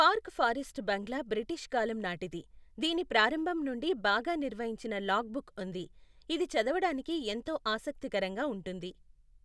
Park forest bungalow British కాలం నాటిది, దీని ప్రారంభం నుండి బాగా నిర్వహించిన లాగ్ బుక్ ఉంది, ఇది చదవడానికి ఎంతో ఆసక్తికరంగా ఉంటుంది.